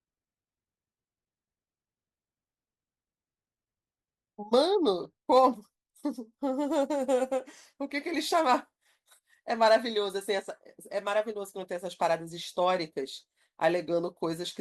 mano, como? O que que ele chama? É maravilhoso, assim, essa, é maravilhoso quando tem essas paradas históricas alegando coisas que